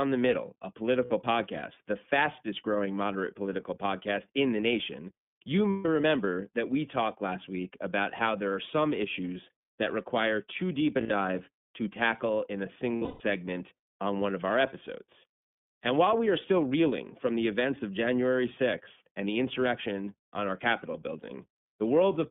the Middle, a political podcast, the fastest growing moderate political podcast in the nation, you remember that we talked last week about how there are some issues that require too deep a dive to tackle in a single segment on one of our episodes. And while we are still reeling from the events of January 6th and the insurrection on our Capitol building, the world of